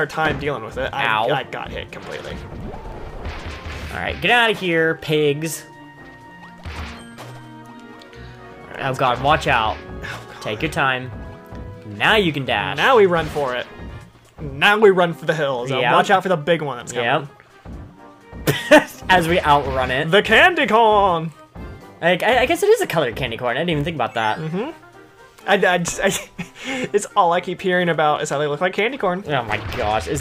our time dealing with it. Ow! I, I got hit completely. All right, get out of here, pigs. Right, oh God, watch out! Oh, God. Take your time. Now you can dash. Now we run for it. Now we run for the hills. Uh, yep. Watch out for the big one that's coming. Yep as we outrun it. The candy corn! Like, I, I, guess it is a colored candy corn. I didn't even think about that. Mm-hmm. I, I, just, I, it's all I keep hearing about is how they look like candy corn. Oh my gosh, is